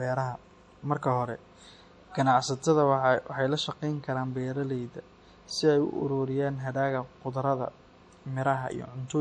beeraha. Marka hore, ganacsatada waxay la shaqeyn karaan beeraleyda si ay u ururiyaan hadhaaga khudradda, miraha, iyo cuntooyinka